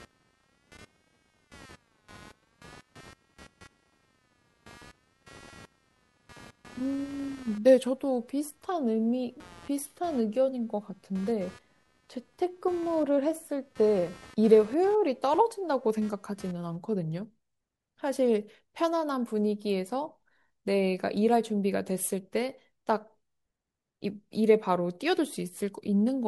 음, 네, 저도 비슷한 의미, 비슷한 의견인 것 같은데 재택근무를 했을 때 일의 효율이 떨어진다고 생각하지는 않거든요. 사실 편안한 분위기에서 내가 일할 준비가 됐을 때 딱 일에 바로 뛰어들 수 있을 거- 있는